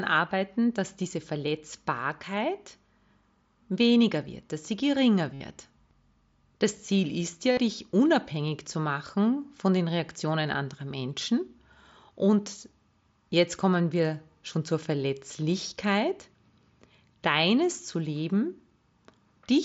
arbeiten, dass diese Verletzbarkeit weniger wird, dass sie geringer wird. Das Ziel ist ja, dich unabhängig zu machen von den Reaktionen anderer Menschen. Und jetzt kommen wir schon zur Verletzlichkeit, deines zu leben,